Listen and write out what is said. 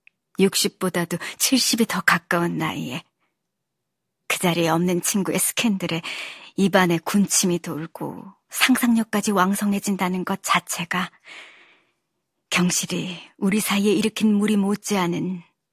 60보다도 70이 더 가까운 나이에 그 자리에 없는 친구의 스캔들에 입안에 군침이 돌고 상상력까지 왕성해진다는 것 자체가 경실이 우리 사이에 일으킨 물이 못지않은